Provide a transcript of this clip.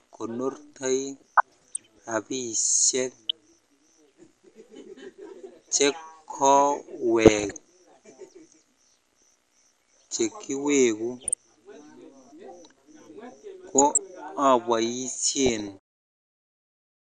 akonortoi rabishek chekowek chekiwegu ko aboishen